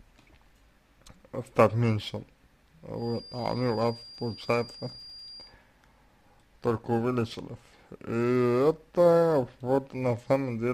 стать меньше. Вот, а они у вас, получается, только увеличились. И это вот на самом